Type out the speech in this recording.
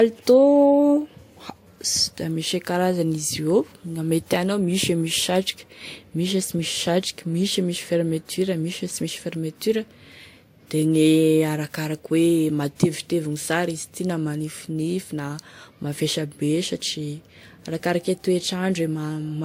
palitô, da tsy da misy karazany izy io, ame tianao, misy e misy satroky, misy e sy misy satroky, misy e misy fermeture misy e sy misy e fermeture, da gne arakaraky hoe matevitevigny sara izy ty, na manifinify da mavesabesatry, arakaraky e toetrandro e